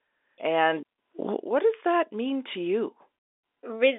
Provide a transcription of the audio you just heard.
And what does that mean to you?